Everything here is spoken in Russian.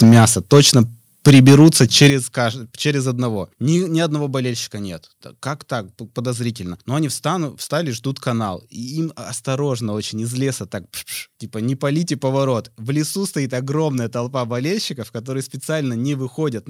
мясо, точно приберутся через, каждый через одного. Ни, ни одного болельщика нет. Как так? Подозрительно. Но они встанут, встали, ждут канал. И им осторожно очень из леса так, типа, не полите поворот. В лесу стоит огромная толпа болельщиков, которые специально не выходят